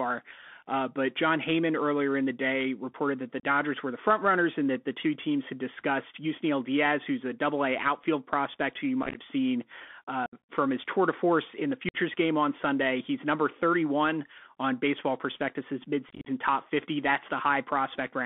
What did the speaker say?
far. Uh, but Jon Heyman earlier in the day reported that the Dodgers were the front runners and that the two teams had discussed Yusniel Diaz, who's a double A outfield prospect who you might have seen uh, from his tour de force in the futures game on Sunday. He's number 31 on Baseball Prospectus' midseason in top 50. That's the high prospect